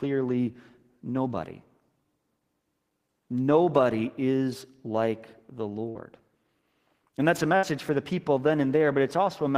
clearly nobody. Nobody is like the Lord. And that's a message for the people then and there, but it's also a